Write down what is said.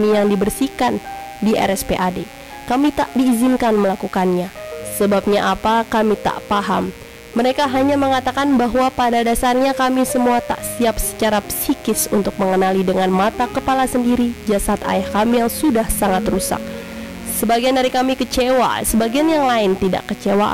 yang dibersihkan di RSPAD. Kami tak diizinkan melakukannya. Sebabnya apa kami tak paham. Mereka hanya mengatakan bahwa pada dasarnya kami semua tak siap secara psikis untuk mengenali dengan mata kepala sendiri jasad ayah kami yang sudah sangat rusak. Sebagian dari kami kecewa, sebagian yang lain tidak kecewa